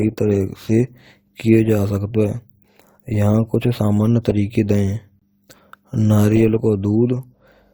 tarah sai kiyo ja sakta hai. Yahan kuchu samany tarikai daye hay. Nariyal ko doodh